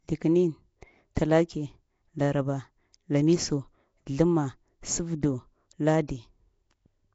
Likinin, talaka, laraba, lamiso, zlema, sərdo, ladi